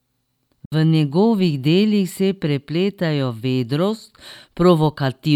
V njegovih delih se prepletajo vedrost, provokativnost,